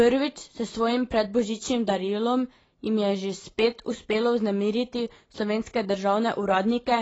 Prvič, s svojim predbožičnim darilom jim je že spet uspelo vznemiriti slovenske državne uradnike